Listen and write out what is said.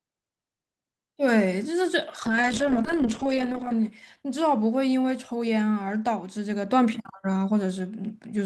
对，就是这很碍事儿嘛。但是你抽烟的话，你你至少不会因为抽烟而导致这个断片儿啊，或者是就